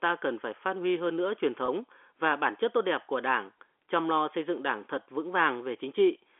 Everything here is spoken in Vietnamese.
ta cần phải phát huy hơn nữa truyền thống và bản chất tốt đẹp của Đảng, chăm lo xây dựng Đảng thật vững vàng về chính trị,